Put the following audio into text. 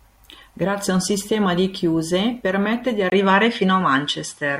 Grazie a un sistema di chiuse, permette di arrivare fino a Manchester.